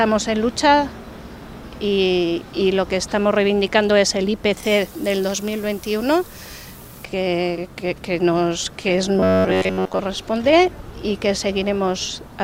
estamos en lucha y, lo que estamos reivindicando es el IPC del 2021 que, es nuestro y que nos corresponde y que seguiremos